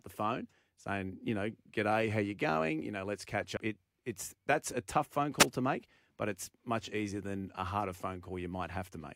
the phone, saying you know g'day, how you going, you know let's catch up. It it's that's a tough phone call to make, but it's much easier than a harder phone call you might have to make.